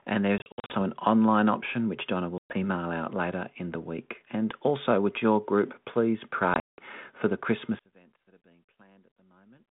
And there's also an online option, which Donna will email out later in the week. And also, with your group, please pray for the Christmas events that are being planned at the moment.